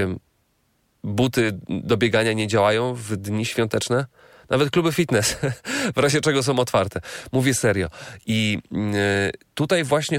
wiem, buty do biegania nie działają w dni świąteczne? Nawet kluby fitness, w razie czego są otwarte. Mówię serio. I e, tutaj właśnie